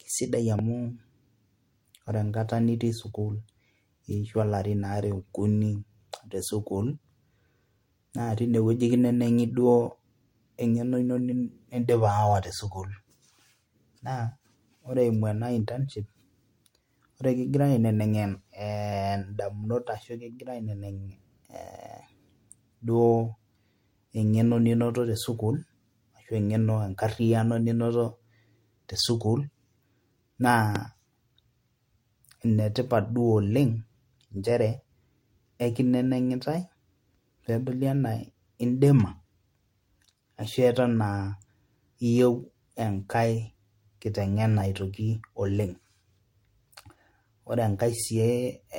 kisidai amu, ore enkata nitii sukuul iishua ilarin aare okuni te sukuul, naa tine wueji kineneng'i eninko edipa sawa te sukuul, naa ore ing'ua ena internship ore kigirae aineneng' idamunot ashu kigirae aineneng',ajo eng'eno ninoto te sukuul, enkariyiano, ninoto, te sukuul naa ene tipat duo oleng nchere ekinenengitae, pee edoli anaa idima, ashu Eton aa iyieu enkae kitengenanaitoki oleng ore enkae sii